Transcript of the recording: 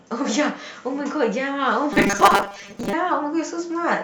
oh ya oh my god ya oh my god ya oh my god you're so smart